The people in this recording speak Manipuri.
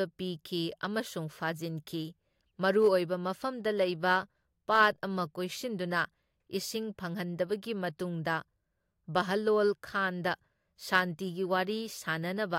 ꯄꯤꯈꯤ ꯑꯃꯁꯨꯡ ꯐꯥꯖꯤꯟꯈꯤ, ꯃꯔꯨꯑꯣꯏꯕ ꯃꯐꯝꯗ ꯂꯩꯕ ꯄꯥꯠ ꯑꯃ ꯀꯣꯏꯁꯤꯟꯗꯨꯅ ꯏꯁꯤꯡ ꯐꯪꯍꯟꯗꯕꯒꯤ ꯃꯇꯨꯡꯗ, ꯕꯍꯂꯣꯜ ꯈꯥꯟꯗ ꯁꯥꯟꯇꯤꯒꯤ ꯋꯥꯔꯤ ꯁꯥꯟꯅꯅꯕ